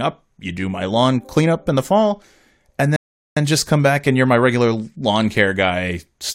up. You do my lawn cleanup in the fall, and then just come back and you're my regular lawn care guy